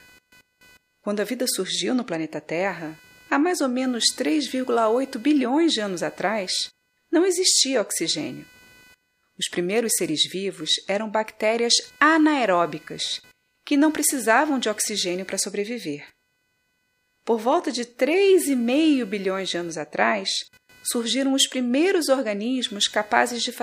Quando a vida surgiu no planeta Terra, há mais ou menos 3,8 bilhões de anos atrás, não existia oxigênio. Os primeiros seres vivos eram bactérias anaeróbicas, que não precisavam de oxigênio para sobreviver. Por volta de 3,5 bilhões de anos atrás, surgiram os primeiros organismos capazes de